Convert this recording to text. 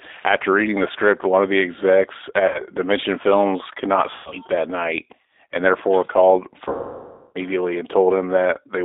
After reading the script, one of the execs at Dimension Films could not sleep that night and therefore called immediately and told him that they